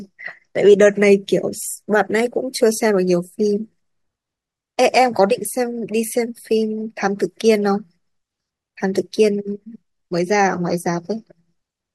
tại vì đợt này kiểu s- đợt này cũng chưa xem được nhiều phim Ê, em có định xem đi xem phim Thám Tử Kiên không Thám Tử Kiên mới ra ở ngoài rạp ấy